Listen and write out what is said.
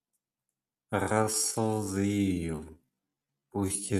Рассел заявил: «Пусть